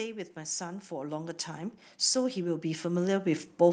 with my son for a longer time so he will be familiar with both